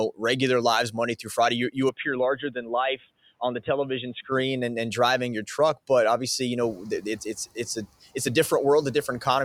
know regular lives Monday through Friday. You, you appear larger than life on the television screen and, and driving your truck, but obviously you know it's it's it's a it's a different world, a different economy